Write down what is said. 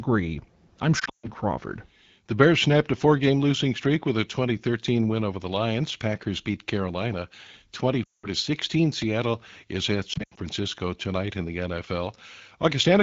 degree. I'm Sean Crawford. The Bears snapped a four game losing streak with a 2013 win over the Lions. Packers beat Carolina 24 to 16. Seattle is at San Francisco tonight in the NFL. Augustana